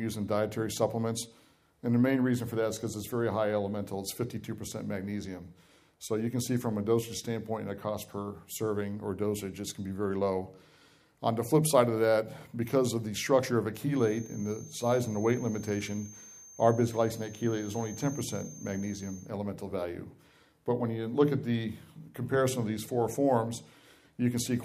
used in dietary supplements. And the main reason for that is because it's very high elemental. It's 52% magnesium. So you can see from a dosage standpoint and a cost per serving or dosage, it's going to be very low. On the flip side of that, because of the structure of a chelate and the size and the weight limitation, our bisglycinate chelate is only 10% magnesium elemental value. But when you look at the comparison of these four forms, you can see